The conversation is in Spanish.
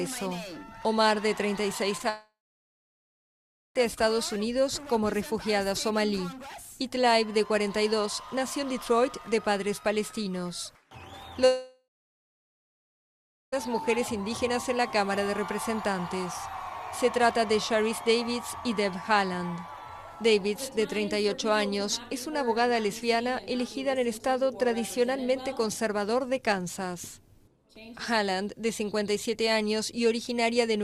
Congreso. Omar, de 36 a Estados Unidos como refugiada somalí. Y Tlaib, de 42, nació en Detroit de padres palestinos. Los mujeres indígenas en la Cámara de Representantes. Se trata de Sharice Davids y Deb Haaland. Davids, de 38 años, es una abogada lesbiana elegida en el estado tradicionalmente conservador de Kansas. Haaland, de 57 años y originaria de